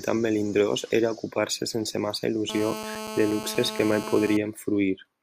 tan melindrós era ocupar-se sense massa il·lusió de luxes que mai podríem fruir.